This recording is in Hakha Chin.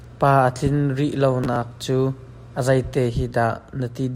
Pa a tlin rih lo naak cu a zeite hi dah na ti